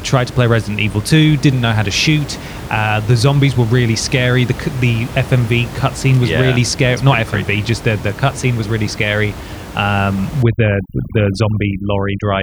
tried to play Resident Evil 2, didn't know how to shoot. Uh, the zombies were really scary. The the FMV cutscene was yeah, really scary. Not FMV, creepy. just the, the cutscene was really scary um, with the, the zombie lorry driver.